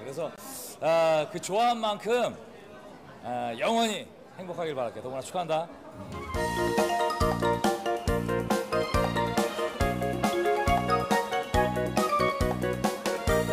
그래서 아, 그 좋아한 만큼 아, 영원히 행복하길 바랄게. 동훈아 축하한다.